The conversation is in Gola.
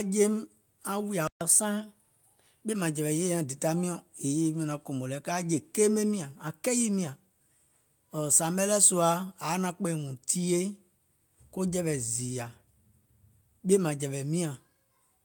jeim wùìyȧ saaŋ, ɓìèmȧŋjɛ̀wɛ̀ yè nyaŋ dèda miɔ̀ŋ yèè yèye miɔ̀ŋ naŋ kòmò lɛ, kɛɛ aŋ jè keemeim nyȧŋ, aŋ kɛyìim nyȧŋ, sȧȧmɛ lɛɛ̀ sùȧ ȧŋ yaȧ naȧŋ kpɛ̀ɛ̀ùŋ tìyèe jɛ̀wɛ̀ zììyȧ. Ɓìèmȧŋjɛ̀wɛ̀ miȧŋ,